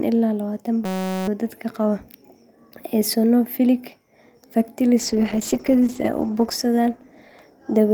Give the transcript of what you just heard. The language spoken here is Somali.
10-20% dadka qaba eosinophilic fasciitis waxay si kedis ah u bogsadaan daaweyn